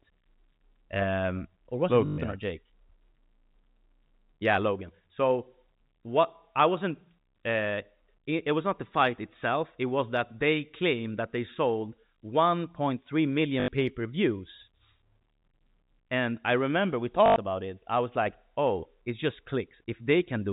Um, or was Logan, Logan yeah. or Jake? Yeah, Logan. So what I wasn't. Uh, it, it was not the fight itself. It was that they claimed that they sold 1.3 million pay per views. And I remember we talked about it. I was like, oh, it's just clicks. If they can do